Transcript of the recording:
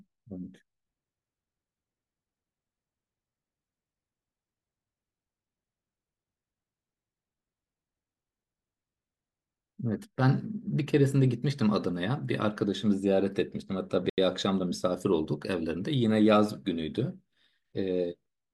Evet, ben bir keresinde gitmiştim Adana'ya. Bir arkadaşımı ziyaret etmiştim. Hatta bir akşam da misafir olduk evlerinde. Yine yaz günüydü. Ee,